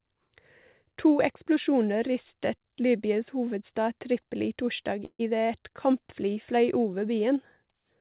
To eksplosjoner rystet Libyas hovedstad Tripoli torsdag idet et kampfly fløy over byen.